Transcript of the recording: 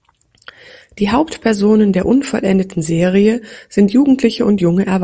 Die Hauptpersonen der unvollendeten Serie sind Jugendliche und junge